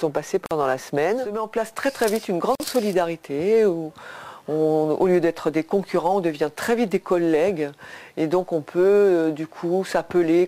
sont passés pendant la semaine. On se met en place très très vite une grande solidarité où au lieu d'être des concurrents, on devient très vite des collègues et donc on peut euh, du coup s'appeler